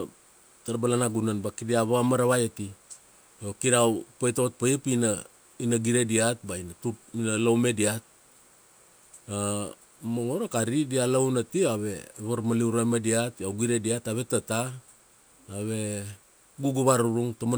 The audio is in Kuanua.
ra balanagunan. Bea kir dia va maravai ati. Io kir iau pait ot paia pi na, gire diat bea ina laume diat a mongoro kari dia laun ati, ave varmaliurai ma diat, iau gire diat, ave tata, ave, gugu varurung ta umana